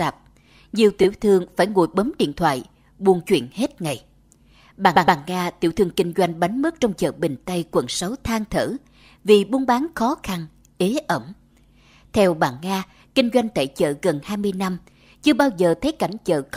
sạp, nhiều tiểu thương phải ngồi bấm điện thoại buôn chuyện hết ngày. Bà Nga, tiểu thương kinh doanh bánh mứt trong chợ Bình Tây, quận 6 than thở vì buôn bán khó khăn, ế ẩm. Theo bà Nga, kinh doanh tại chợ gần 20 năm, chưa bao giờ thấy cảnh chợ